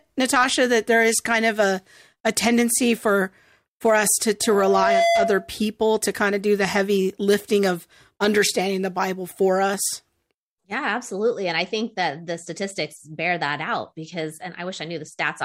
Natasha that there is kind of a a tendency for for us to to rely on other people to kind of do the heavy lifting of understanding the Bible for us. Yeah, absolutely. And I think that the statistics bear that out because, and I wish I knew the stats